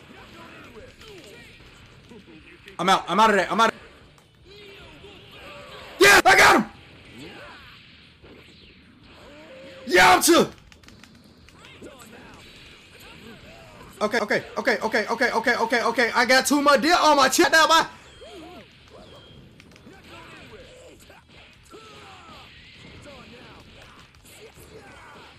I'm out. I'm out of there. I'm out Yes! I got him! Yamcha! Okay, okay, okay, okay, okay, okay, okay, okay. I got too much deal on my chip right now, my.